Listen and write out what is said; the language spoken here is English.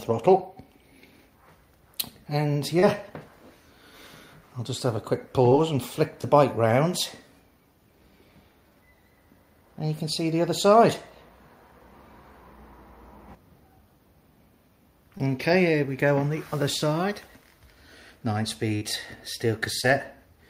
throttle. And yeah, I'll just have a quick pause and flick the bike round. And you can see the other side. Okay, here we go on the other side. 9-speed steel cassette,